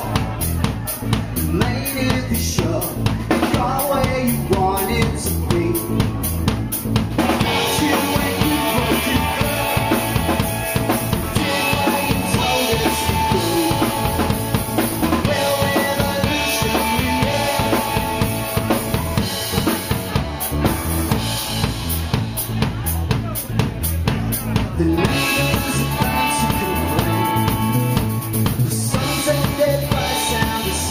Made it the show Go you.